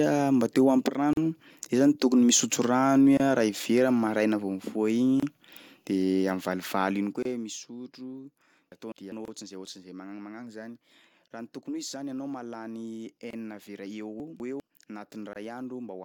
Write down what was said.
iha mba te ho ampy rano, iha zany mba tokony misotro rano iha ray vera am'maraina vao mifoha igny de am'valovalo igny koa iha misotro de ataonao ohatsin'zay ohatsin'zay magnagny magnagny zany, raha ny tokony ho izy zany anao mahalany enina vera eo ho eo anatin'ny ray andro mba ho